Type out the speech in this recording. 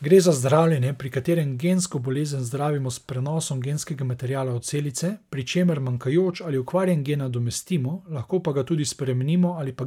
Gre za zdravljenje, pri katerem gensko bolezen zdravimo s prenosom genskega materiala v celice, pri čemer manjkajoč ali okvarjen gen nadomestimo, lahko pa ga tudi spremenimo ali pa